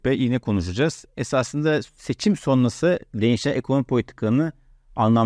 Bey? Yine konuşacağız. Esasında seçim sonrası değişen ekonomi politikalarını